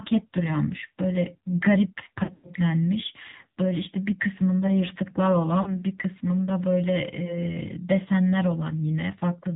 paket duruyormuş. Böyle garip paketlenmiş. Böyle işte bir kısmında yırtıklar olan, bir kısmında böyle e, desenler olan yine farklı